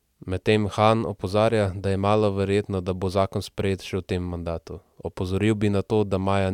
Medtem Han opozarja, da je malo verjetno, da bo zakon sprejet še v tem mandatu: "Opozoril bi na to, da maja